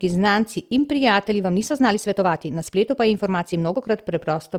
znanci in prijatelji vam niso znali svetovati, na spletu pa je informacij mnogokrat preprosto